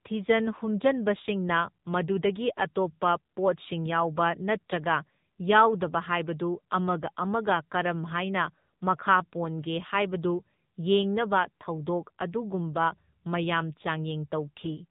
ꯊꯤꯖꯟ ꯍꯨꯝꯖꯟꯕꯁꯤꯡꯅ ꯃꯗꯨꯗꯒꯤ ꯑꯇꯣꯞꯄ ꯄꯣꯠꯁꯤꯡ ꯌꯥꯎꯕ ꯅꯠꯇ꯭ꯔꯒ ꯌꯥꯎꯗꯕ ꯍꯥꯏꯕꯗꯨ ꯑꯃꯒ ꯑꯃꯒ ꯀꯔꯝꯍꯥꯏꯅ ꯃꯈꯥ ꯄꯣꯟꯒꯦ ꯍꯥꯏꯕꯗꯨ ꯌꯦꯡꯅꯕ ꯊꯧꯗꯣꯛ ꯑꯗꯨꯒꯨꯝꯕ ꯃꯌꯥꯝ ꯆꯥꯡꯌꯦꯡ ꯇꯧꯈꯤ꯫